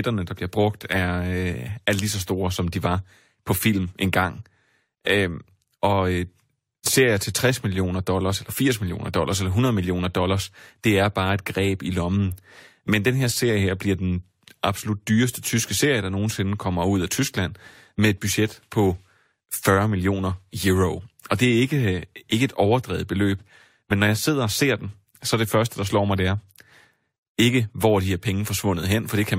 der bliver brugt, er, øh, er lige så store, som de var på film engang. Øh, og øh, serier til 60 millioner dollars, eller 80 millioner dollars, eller 100 millioner dollars, det er bare et greb i lommen. Men den her serie her bliver den absolut dyreste tyske serie, der nogensinde kommer ud af Tyskland, med et budget på 40 millioner euro. Og det er ikke, øh, ikke et overdrevet beløb, men når jeg sidder og ser den, så er det første, der slår mig, det er, ikke hvor de her penge forsvundet hen, for det kan